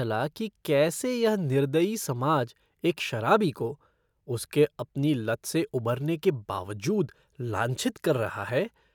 चला कि कैसे यह निर्दयी समाज एक शराबी को, उसके अपनी लत से उबरने के बावजूद, लांछित कर रहा है,